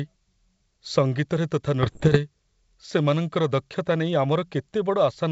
ସଙ୍ଗୀତରେ ତଥା ନୃତ୍ୟରେ ସେମାନଙ୍କର ଦକ୍ଷତା ନେଇ ଆମର କେତେ ବଡ଼ ଆଶା